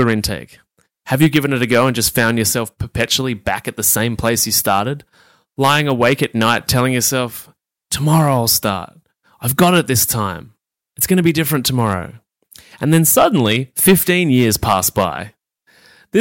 intake? Have you given it a go and just found yourself perpetually back at the same place you started? Lying awake at night telling yourself, Tomorrow I'll start. I've got it this time. It's going to be different tomorrow. And then suddenly, 15 years pass by.